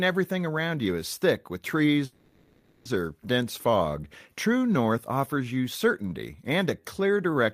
everything around you is thick with trees or dense fog, true north offers you certainty and a clear direction